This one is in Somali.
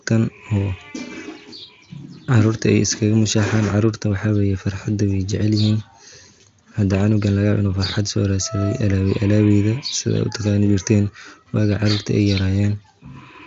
caruurta aay ku mushaxan kaga yaaba cunugan inuu alaab soo radsade ilmaha